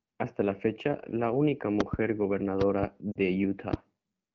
hasta la fecha, la única mujer gobernadora de Utah.